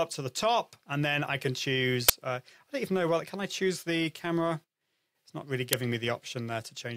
up to the top and then I can choose. Uh, I don't even know, well, can I choose the camera? It's not really giving me the option there to change